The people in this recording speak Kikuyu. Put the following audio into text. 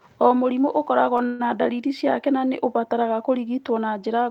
O mũrimũ ũkoragũo na ndariri ciake na nĩ ũbataraga kũrigitwo na njĩra